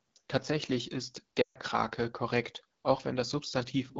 Tatsächlich ist Krake" korrekt, auch wenn das Substantiv